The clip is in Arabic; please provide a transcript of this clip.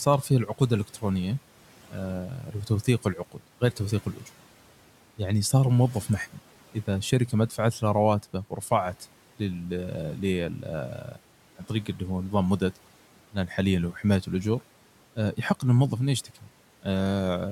صار فيه العقود الالكترونيه آه توثيق العقود غير توثيق الاجور يعني صار موظف محمي اذا الشركه ما دفعت له رواتبه ورفعت لل, آه، لل... آه، عن طريق اللي هو نظام مدد الان حاليا اللي هو حمايه الاجور آه يحق للموظف انه يشتكي مثلا آه